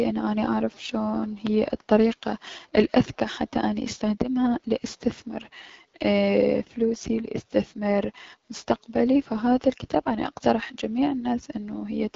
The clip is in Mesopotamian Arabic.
لأن اني اعرف شنو هي الطريقة الأذكى حتى استخدمها لأستثمر اي فلوسي لأستثمرمستقبلي فهذا الكتاب اني اقترح جميع الناس انو